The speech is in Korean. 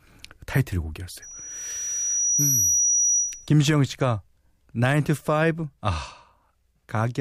타이틀곡이었어요. 음. 김시영 씨가 9 to 5. 아. 가게